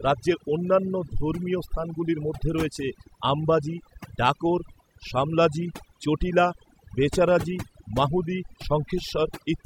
রাজ্যের অন্যান্য ধর্মীয় স্থানগুলির মধ্যে রয়েছে আম্বাজি, ডাকোর, শামলাজি, চোটিলা, বেচারাজি, মাহুদি, শঙ্খেশ্বর